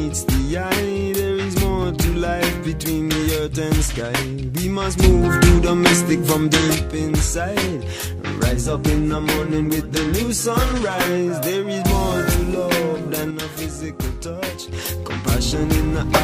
meets the eye There is more to life between the earth and sky We must move the mystic from deep inside. Rise up in the morning with the new sunrise. There is more to love than a physical touch. Compassion in the